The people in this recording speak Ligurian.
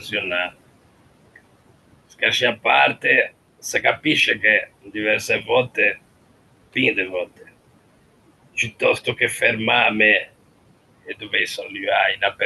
naçionâ! Schersci à parte, se capisce che diversce vòtte, pin de vòtte, ciù tòsto che fermâme e dovei saluâ unna